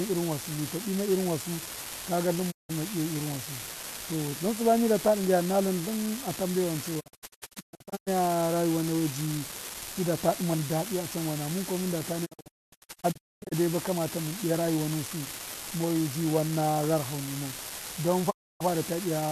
irin wasṫ mita dṫma irṫn wasṫ mita dṫma irin wasu kaga tlṫma tlṫmma dṫya irin wasu tlṫn a tamba wan chewa muna ta naya rayuwa na we ji tṫda ta dṫman dadṫ achanwana mun kuwa mun da ta naya aduniya dai ba kamata mun dṫya rayuwa nus moyu ji wanna gharaho ni mau, don fama fada ta dṫya